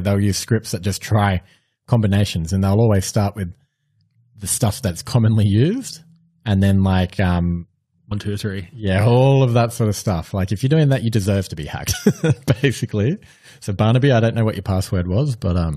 they'll use scripts that just try combinations, and they'll always start with the stuff that's commonly used, and then like um, one two three. Yeah, all of that sort of stuff. Like if you're doing that, you deserve to be hacked, basically. So Barnaby, I don't know what your password was, but um,